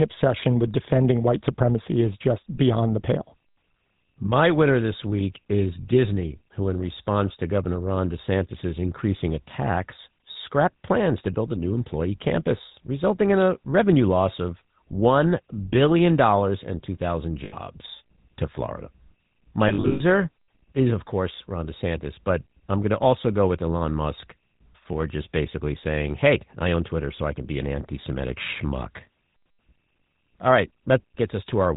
obsession with defending white supremacy is just beyond the pale. My winner this week is Disney who, in response to Governor Ron DeSantis' increasing attacks, scrapped plans to build a new employee campus, resulting in a revenue loss of $1 billion and 2,000 jobs to Florida. My loser is, of course, Ron DeSantis, but I'm going to also go with Elon Musk for just basically saying, hey, I own Twitter, so I can be an anti Semitic schmuck. All right, that gets us to our